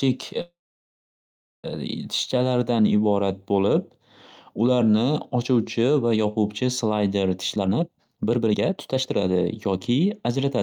kichik tishchalardan iborat bo'lib ularni ochuvchi va yopuvchi slayder tishlarni bir biriga tutashtiradi yoki ajratadi.